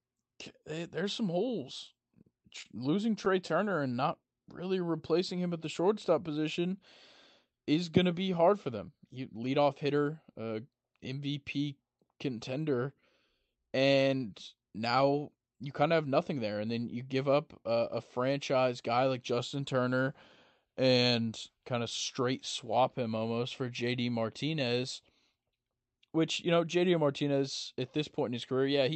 they there's some holes. Tr- losing Trea Turner and not really replacing him at the shortstop position is going to be hard for them. You lead off hitter, uh, MVP contender, and now you kind of have nothing there. And then you give up a, a franchise guy like Justin Turner and kind of straight swap him almost for JD Martinez which you know JD Martinez at this point in his career, yeah, he